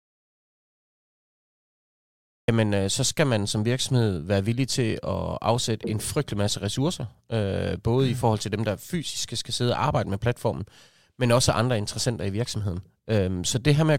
jamen øh, så skal man som virksomhed være villig til at afsætte en frygtelig masse ressourcer, øh, både i mm. forhold til dem, der fysisk skal sidde og arbejde med platformen, men også andre interessenter i virksomheden. Øhm, så det her med at